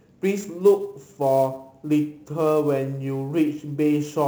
please look for Lettie when you reach Bayshore